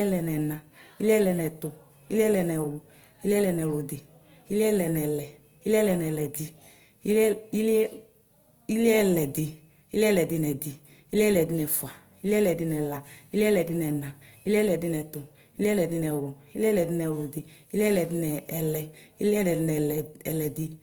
iliɛlɛ nɛna iliɛlɛ nɛtʋ iliɛlɛ nɛwlʋ iliɛlɛ nɛwlʋdɩ iliɛlɛ nɛlɛ iliɛlɛ nɛlɛdɩ iliɛlɛdɩ iliɛlɛdɩ nɛdɩ iliɛlɛdɩ nɛfʋa iliɛlɛdɩ nɛla iliɛlɛdɩ nɛna iliɛlɛdɩ nɛtʋ iliɛlɛdɩ nɛwlʋ iliɛlɛdɩ nɛwlʋdɩ iliɛlɛdɩ nɛlɛ iliɛlɛdɩ nɛlɛdɩ